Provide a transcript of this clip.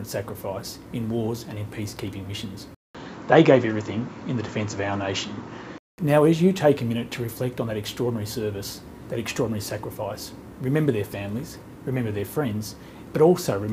sacrifice in wars and in peacekeeping missions. They gave everything in the defence of our nation. Now, as you take a minute to reflect on that extraordinary service, that extraordinary sacrifice, remember their families, remember their friends, but also